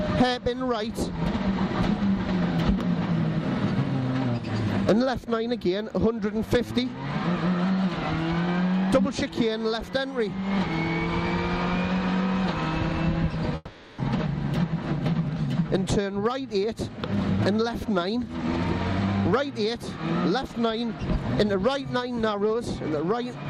hairpin right, and left nine again, 150, double chicane, left entry. And turn right 8 and left 9 right 8, left 9, in the right 9 narrows, in the right